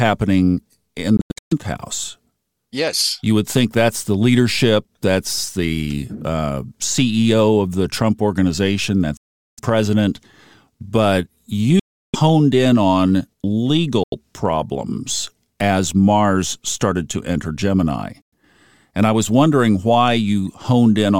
happening in the 10th house. Yes. You would think that's the leadership, that's the uh, CEO of the Trump organization, that's President. But you honed in on legal problems as Mars started to enter Gemini. And I was wondering why you honed in